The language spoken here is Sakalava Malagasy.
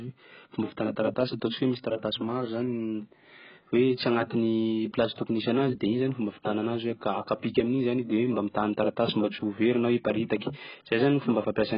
hoe fomba fitana taratasy ataontsika hoe misy taratasy maro zany n- hoe tsy agnatin'ny plasy tokony hisy anazy de igny zany fomba fitana anazy hoe ka- akapiky amin'igny zany i de mba mità ny taratasy mba tsy ho very na hiparitaky. Zay zany ny fomba fampiasa